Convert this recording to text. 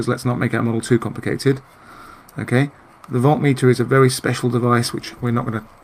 let's not make our model too complicated. Okay, the voltmeter is a very special device which we're not going to